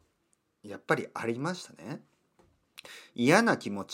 やっぱりありましたね。嫌な気持ち